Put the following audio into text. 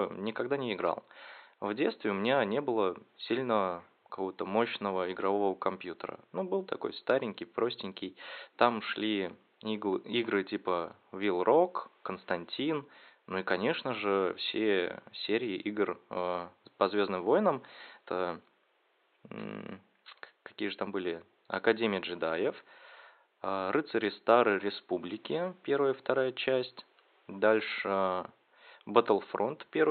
никогда не играл. В детстве у меня не было сильно какого-то мощного игрового компьютера. Ну, был такой старенький, простенький. Там шли игл, игры типа Will Rock, Константин, ну и, конечно же, все серии игр э, по Звездным войнам, это какие же там были? Академия джедаев, э, Рыцари Старой Республики, первая и вторая часть, дальше Battlefront первый,